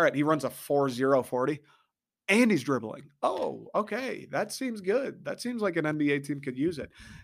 right. He runs a 4 0 40 and he's dribbling. Oh, okay. That seems good. That seems like an NBA team could use it.